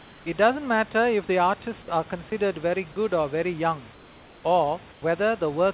it doesn't matter if the artists are considered very good or very young or whether the work